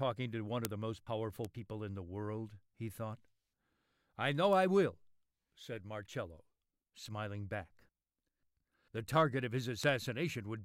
talking to one of the most powerful people in the world? he thought. I know I will, said Marcello, smiling back. The target of his assassination would